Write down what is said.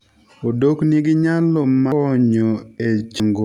Odok nigi nyalo konyo e chango